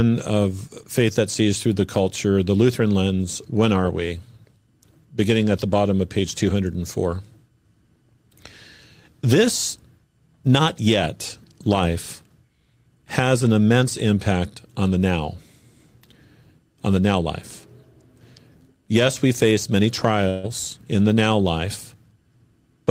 of Faith That Sees Through the Culture, the Lutheran Lens, When Are We? Beginning at the bottom of page 204. This not yet life has an immense impact on the now, on the now life. Yes, we face many trials in the now life,